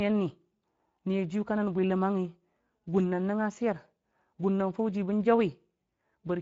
men ni niyajiyʊ ka nən bwiləmangngi gʊn nən nəngnga swer gun nan fau ji bən jauwi